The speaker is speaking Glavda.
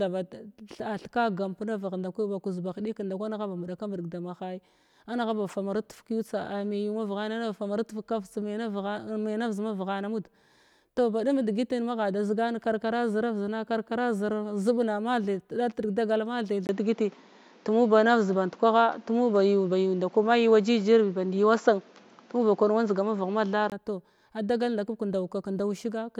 thaɓ á thika gamp nevegh kwi angha ba mbeɗaka mbedig da ma ha’i angha ba famarit fug keuu tir a me yu mavghan angha ba famarit fug kaviz tsa me-nevak me navz macghana amud toh baɗum nu degitin magha zigan karkara ziravzna kar kara zir ziɓ na ma thai tidal tidig dagal ma thai tha degiti tumu ba navz band kwaha tumu ba ya ba nda kwani ma’i yuwa jijir band yuwa san tu ba kwan wa njdiga mavegh mathar toh toh adagal nda ku kamdau ka kandau shiga